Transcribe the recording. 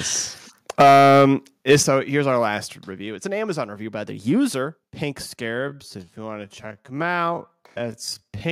nice. Um, is so here's our last review. It's an Amazon review by the user Pink Scarabs. If you want to check them out, that's Pink